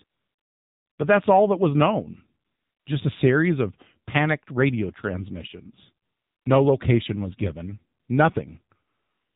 But that's all that was known just a series of panicked radio transmissions. No location was given, nothing.